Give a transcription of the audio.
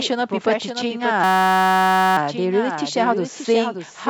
professional people teaching ah they really teach you how to sing how